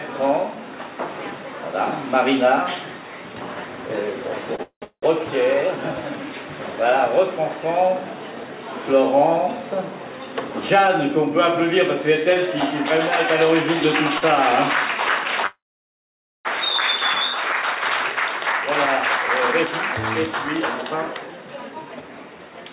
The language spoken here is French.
Bertrand, voilà, Marina, euh, Rochère, voilà, Florence, Jeanne, qu'on peut applaudir parce que c'est elle qui, est vraiment à l'origine de tout ça. Hein. Voilà. Euh,